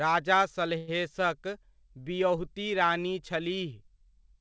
राजा सलहेशक बिअहुती रानी छलीह।